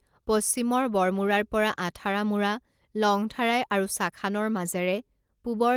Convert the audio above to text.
পশ্চিমৰ বড়মুৰাৰ পৰা আথাৰামুৰা, লংথাৰাই আৰু শাখানৰ মাজেৰে, পূবৰ